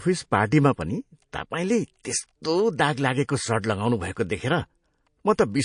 office पार्टीमा पनि तपाईँले त्यस्तो दाग लागेको सर्ट लगाउनु भएको देखेर म त